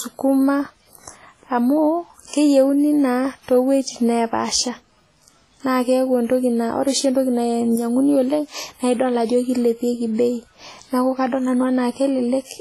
sukuma amu keyieuni naa too wueitin neepaasha. Naa keeku ore oshi entoki nanyang'uni oleng naidol ajo keilepieki bei. Neeku kadol nanu enaa kelelek